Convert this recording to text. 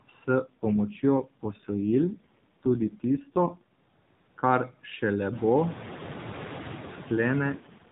s pomočjo posojil tudi tisto, kar šele bo, sklene